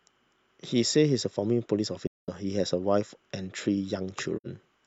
he said he's a former police officer he has a wife and three young children